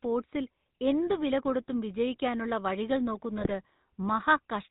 സ്പോർട്സിൽ എന്തുവിലകൊടുത്തും വിജയിക്കാനുള്ള വഴികൾ നോക്കുന്നത് മഹാകഷ്ടം